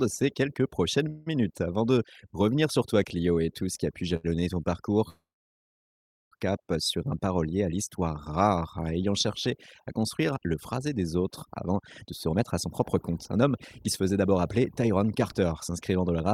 de ces quelques prochaines minutes. Avant de revenir sur toi, Clio, et tout ce qui a pu jalonner ton parcours, cap sur un parolier à l'histoire rare, ayant cherché à construire le phrasé des autres avant de se remettre à son propre compte. Un homme qui se faisait d'abord appeler Tyrone Carter, s'inscrivant dans le rap